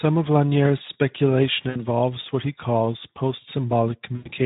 Some of Lanier's speculation involves what he calls post-symbolic communication.